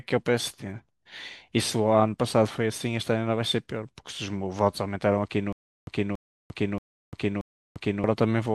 que ao PSD. Isso o ano passado foi assim, este ano ainda vai ser pior, porque se os mo- votos aumentaram aqui no, fora também vão